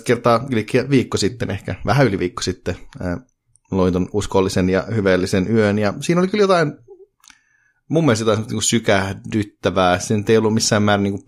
kertaa yli viikko sitten ehkä, vähän yli viikko sitten, ää, luin ton uskollisen ja hyveellisen yön, ja siinä oli kyllä jotain mun mielestä jotain niin sykähdyttävää. Se ei ollut missään määrin niin kuin